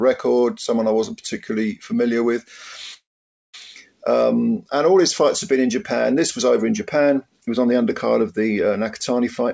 record, someone I wasn't particularly familiar with. Um, and all his fights have been in Japan. This was over in Japan. He was on the undercard of the uh, Nakatani fight.